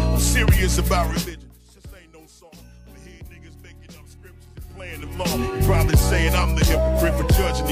I'm serious about religion, this just ain't no song. We hear niggas making up scriptures and playing them long. Probably saying I'm the hypocrite for judging